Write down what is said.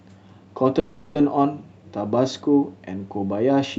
Cotton On Tabasco and Kobayashi